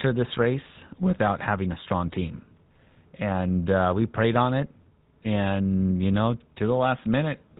this race without having a strong team. And uh, we prayed on it and you know, to the last minute,